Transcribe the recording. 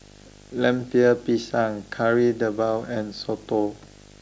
Lemper Pisang Kari Debal and Soto